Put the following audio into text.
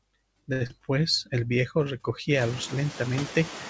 después el viejo recogíalos lentamente